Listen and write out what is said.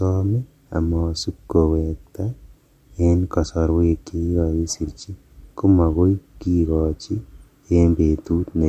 amatsibkowekta en kosoruek